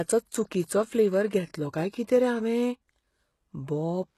चुकिचो फ्लेवर घेतलो काय कितें रे हावें? बोब